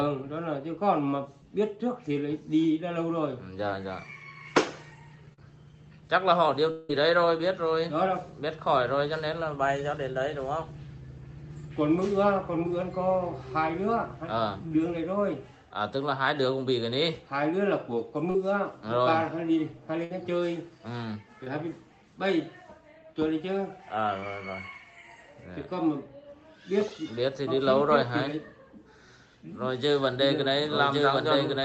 vâng đó là chứ còn mà biết trước thì lại đi đã lâu rồi ừ, dạ dạ chắc là họ điều đấy rồi biết rồi đó biết khỏi rồi cho nên là bay cho đến đấy đúng không còn mưa còn mưa có hai đứa hai à. đứa này thôi. à tức là hai đứa cũng bị cái này hai đứa là của con mưa rồi ba hai đi hai lên nhắc chơi ừ thì hai bay chơi đi chứ à rồi rồi thì con biết biết thì đi lâu rồi hả rồi chứ vấn đề cái đấy làm trắng cho không bị